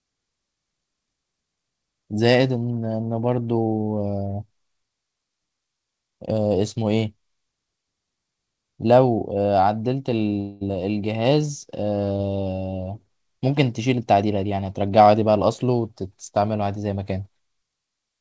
زائد ان ان برضو آه، آه، اسمه ايه لو آه، عدلت ال- الجهاز آه، ممكن تشيل التعديلة دي يعني هترجعه عادي بقى لأصله وتستعمله عادي زي ما كان